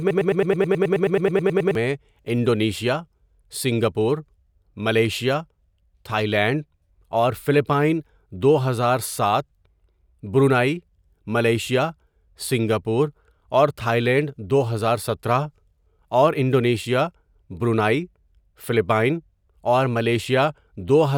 میں Indonesia, Singapore, Malaysia, Thailand اور Philippines دو ہزار سات، برونائی، ملائیشیا، سنگاپور اور تھائی لینڈ دو ہزار سترہ، اور انڈونیشیا، برونائی، فلپائن اور ملائیشیا دو